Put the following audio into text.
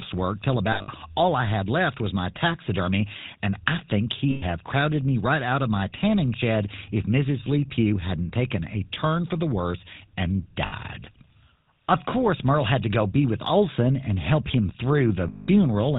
work till about all I had left was my taxidermy, and I think he'd have crowded me right out of my tanning shed if Mrs. Lee Pugh hadn't taken a turn for the worse and died. Of course, Merle had to go be with Olson and help him through the funeral